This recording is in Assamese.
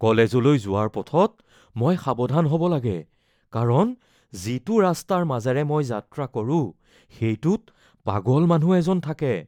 কলেজলৈ যোৱাৰ পথত মই সাৱধান হ’ব লাগে কাৰণ যিটো ৰাস্তাৰ মাজেৰে মই যাত্ৰা কৰো সেইটোত পাগল মানুহ এজন থাকে।